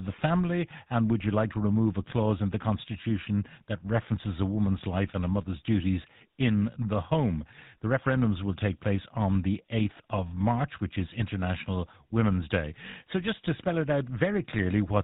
of the family? And would you like to remove a clause in the Constitution that references a woman's life and a mother's duties in the home? The referendums will take place on the 8th of March, which is International Women's Day. So, just to spell it out very clearly what's